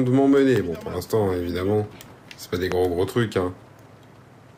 menée. Bon, pour l'instant, évidemment, c'est pas des gros gros trucs, hein.